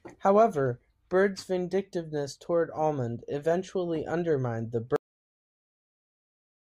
However, Byrd's vindictiveness toward Almond eventually undermined the Byrd